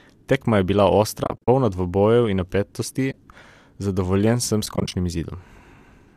Tekma je bila ostra, polna dvobojev in napetosti, zadovoljen sem s končnim izidom.